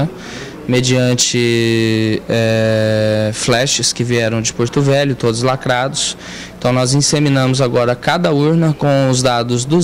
mediante é, flashes que vieram de Porto Velho, todos lacrados. Então nós inseminamos agora cada urna com os dados dos